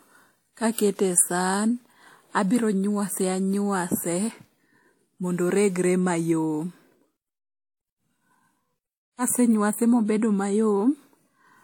kakete e san, abiro nyuase anyuase mondo oregre mayom. Kasenywase mobedo mayom,